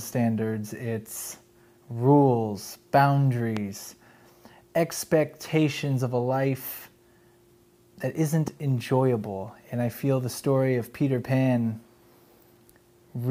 standards, it's rules, boundaries, expectations of a life that isn't enjoyable. And I feel the story of Peter Pan